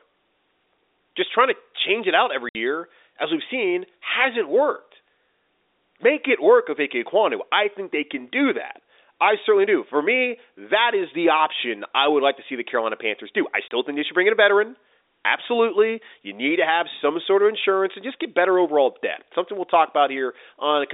Just trying to change it out every year, as we've seen, hasn't worked. Make it work, Ickey Ekwonu. I think they can do that. I certainly do. For me, that is the option I would like to see the Carolina Panthers do. I still think they should bring in a veteran. Absolutely. You need to have some sort of insurance and just get better overall depth. Something we'll talk about here on a